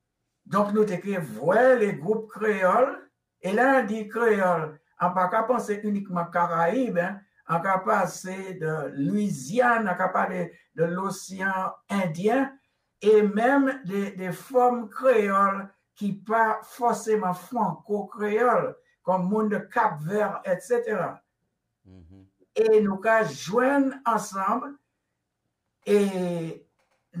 Donc, nous avons les groupes créoles. Et là, on dit créole. On ne peut pas penser uniquement Caraïbes. Hein? On peut de Louisiane, on peut de l'océan Indien et même des, formes créoles qui pas forcément franco-créoles, comme monde de Cap-Vert, etc. Mm-hmm. Et nous allons ensemble et